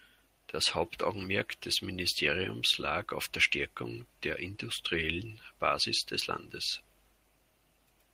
Das Hauptaugenmerk des Ministeriums lag auf der Stärkung der industriellen Basis des Landes.